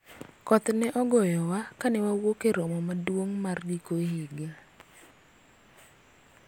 koth ne ogoyowa kane wawuok e romo maduong' mar giko higa